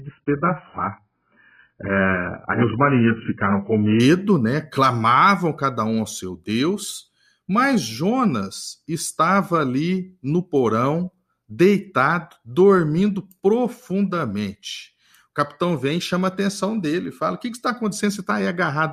despedaçar. É, aí os marinheiros ficaram com medo, né? Clamavam cada um ao seu Deus, mas Jonas estava ali no porão, deitado, dormindo profundamente. O capitão vem e chama a atenção dele, fala: O que, que está acontecendo? Você está aí agarrado